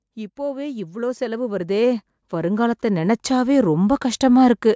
இப்போவே இவ்ளோ செலவு வருதே, வருங்காலத்த நினைச்சாவே ரொம்ப கஷ்டமா இருக்கு